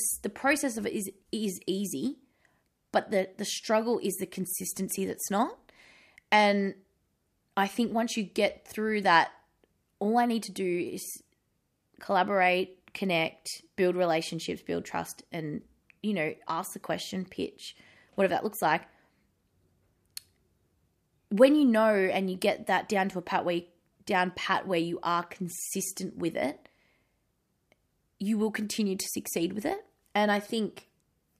this the process of it is is easy, but the the struggle is the consistency that's not. And I think once you get through that, all I need to do is collaborate, connect, build relationships, build trust, and you know, ask the question, pitch, whatever that looks like. When you know and you get that down to a pat where you, down pat where you are consistent with it, you will continue to succeed with it. And I think